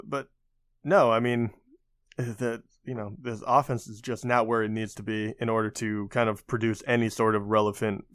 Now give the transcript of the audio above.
but no, I mean that you know this offense is just not where it needs to be in order to kind of produce any sort of relevant